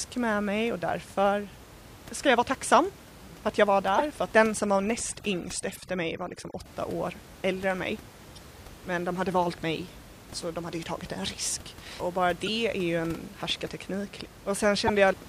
med mig och därför ska jag vara tacksam mm. för att jag var där, för att den som var näst yngst efter mig var liksom åtta år äldre än mig. Men de hade valt mig så de hade ju tagit en risk. Och bara det är ju en härskarteknik. Och sen kände jag,